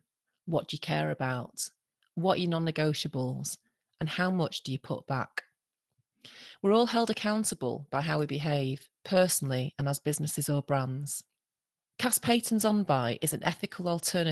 What do you care about? What are your non negotiables? And how much do you put back? We're all held accountable by how we behave, personally and as businesses or brands. Cas Paton's On Buy is an ethical alternative